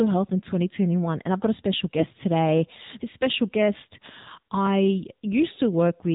health in 2021 and i've got a special guest today this special guest i used to work